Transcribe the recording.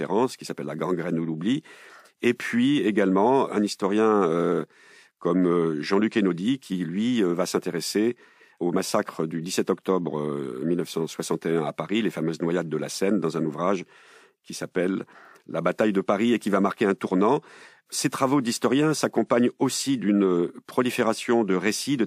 référence qui s'appelle La gangrène ou l'oubli, et puis également un historien comme euh, Jean-Luc Enaudi, qui, lui, euh, va s'intéresser au massacre du 17 octobre 1961 euh, à Paris, les fameuses noyades de la Seine, dans un ouvrage qui s'appelle La bataille de Paris et qui va marquer un tournant. Ces travaux d'historien s'accompagnent aussi d'une prolifération de récits, de